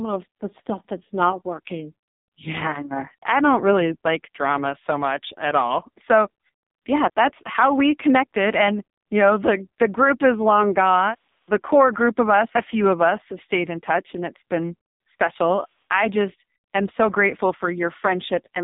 of the stuff that's not working. Yeah. I don't really like drama so much at all. So yeah, that's how we connected. And, you know, the, the group is long gone the core group of us, a few of us have stayed in touch and it's been special. I just am so grateful for your friendship and